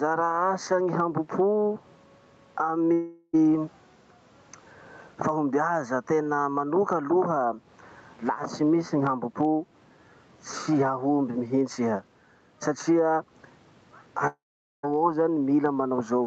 asan'ny hambopo amy fahombiaza tena manoka aloha, laha tsy misy ny hambopo tsy hahomby mihitsy iha satria ao zany mila manao zao